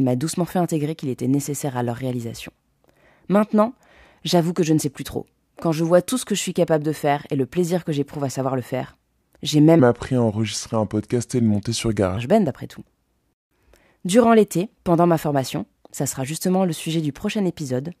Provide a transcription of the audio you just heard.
m'a doucement fait intégrer qu'il était nécessaire à leur réalisation. Maintenant, j'avoue que je ne sais plus trop. Quand je vois tout ce que je suis capable de faire et le plaisir que j'éprouve à savoir le faire, j'ai même appris à enregistrer un podcast et le monter sur GarageBand après tout. Durant l'été, pendant ma formation, ça sera justement le sujet du prochain épisode,